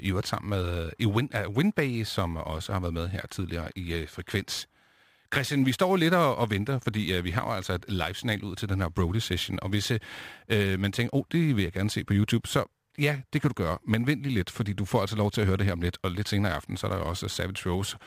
i øvrigt sammen med uh, øh, øh, Win, uh, Winbay, som også har været med her tidligere i uh, Frekvens. Christian, vi står lidt og, og venter, fordi uh, vi har jo altså et live-signal ud til den her Brody-session, og hvis uh, man tænker, åh, oh, det vil jeg gerne se på YouTube, så ja, det kan du gøre, men vent lige lidt, fordi du får altså lov til at høre det her om lidt, og lidt senere i aften, så er der også Savage Rose,